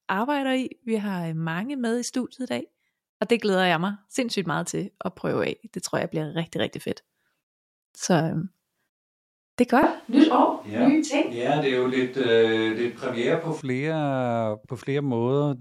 arbejder i. Vi har øh, mange med i studiet i dag, og det glæder jeg mig sindssygt meget til at prøve af. Det tror jeg bliver rigtig, rigtig fedt. Så øh, det er godt. Nyt år. Ja. Nye ting. Ja, det er jo lidt, øh, lidt premiere på flere, på flere måder. Det